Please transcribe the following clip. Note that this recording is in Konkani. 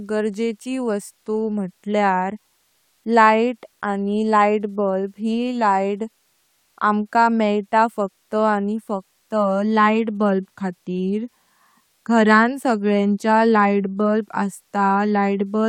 गरजेची वस्तु मुतल्यार लाइट आनि यी लाइट अंकल मेइता फक्त आनि फक्त लाइटबुल्ब। घरान सगळ्यांच्या लाइटबुल्ब आस्तात। लाइटबुल्बं